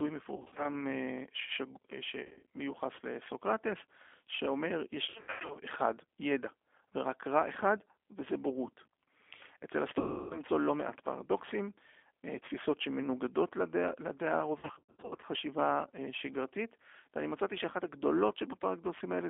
מפורסם אה, ששג... אה, שמיוחס לסוקרטס, שאומר, יש רק טוב אחד, ידע, ורק רע אחד, וזה בורות. אצל הסטואים למצוא לא מעט פרדוקסים, אה, תפיסות שמנוגדות לדעה, לדעה הרווחת ולצורת חשיבה שגרתית, ואני מצאתי שאחת הגדולות שבפרדוקסים האלה